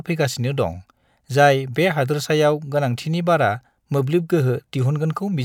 फैगासिनो दं, जाय बे हादोरसायाव गोनांथिनि बारा मोब्लिब गोहो दिहुनगोनखौ